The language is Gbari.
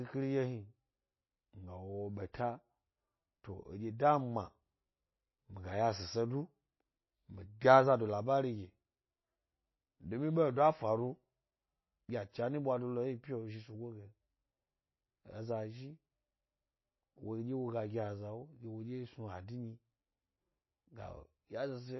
khikhiri dye wni mi wo wo beta 10 edye da mi gbma miga yashise du mi ka azado labari gi dumi bedo afaru yacha ni mi ɓwa lolo m e yi pyi, eza xhi, wo dye woga gi aza wo dye wodye snu adibi yi ga yahise